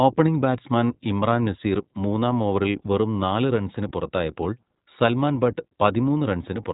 opening batsman Imran Nazir മൂന്നാം ഓവറിൽ വെറും നാല് റൺസിന് പുറത്തായപ്പോൾ സൽമാൻ ബട്ട് പതിമൂന്ന് റൺസിന്